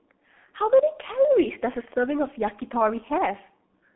how many calories does a serving of Yakitori have